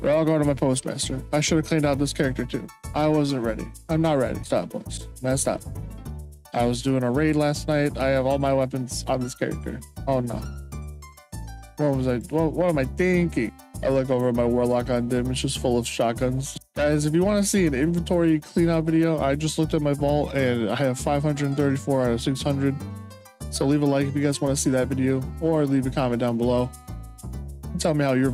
they are all going to my postmaster. I should have cleaned out this character too. I wasn't ready. I'm not ready. up, boys. Messed up. I was doing a raid last night. I have all my weapons on this character. Oh no. What was I? What, what am I thinking? I look over at my warlock on dim. It's just full of shotguns. Guys, if you want to see an inventory cleanout video, I just looked at my vault and I have 534 out of 600. So leave a like if you guys want to see that video or leave a comment down below. Tell me how your